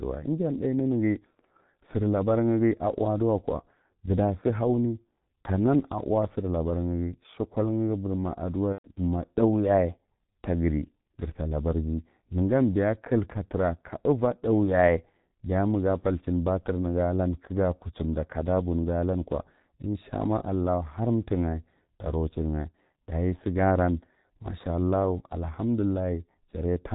jaɗiwa ijan tha nenege sira labar ghi a u aɗiwako gha tasi haune tanan a u a siry labar ghi shekol mur ma aviwa ma tha yaye ta ghadi girta labreye negan beya kuka tra uva athau yaye beay maga falchin batry na alan ka ga kuchumda kaɗabunghi alan ko inshamaallahu har tingah ta nouchinggha ɗachi siga aran ma sha allhu allhamdullahi jarne